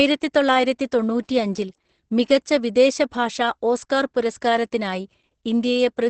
ആയിരത്തിതൊള്ളായിരത്തിതൊണ്ണൂറ്റിഅഞ്ചില്‍ മികച്ച വിദേശഭാഷാ ഓസ്കാർ പുരസ്കാരത്തിനായി ഇന്ത്യയെ